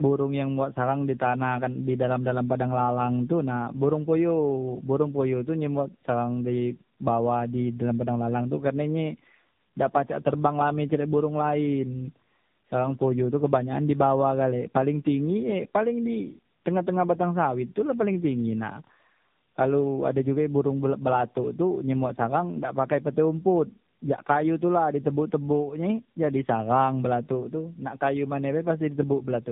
burong yang buat sarang di tanah kan di dalam dalam padang lalang tu nah burong puyoh nah borng puyoh tu nye buat sarang di bawah di dalam padang lalang tu karne nye dak pacak terbang lame cak burong laen sarang poyoh tu kebanyakan di bawah gale paling tinggi ye paling di tengah tengah batang sawit itulah paling tinggi nah kalu ade juge burong bul- belatuk tu nye mbuat sarang dak pakek peti hompot jak kayu tula di tebok tebok nye jadi sarang belatuk tu nak kayu mane be pasti di tebok belatuk.